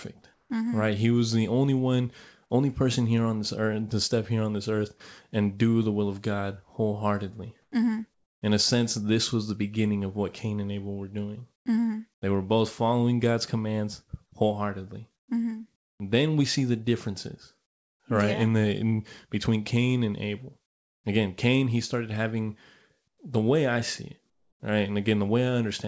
mm-hmm. right? He was the only one, only person here on this earth to step here on this earth and do the will of God wholeheartedly. Mm-hmm. In a sense, this was the beginning of what Cain and Abel were doing. Mm-hmm. They were both following God's commands wholeheartedly. Mm-hmm. Then we see the differences, right? Yeah. In the in between Cain and Abel. Again, Cain he started having the way I see it, right? And again, the way I understand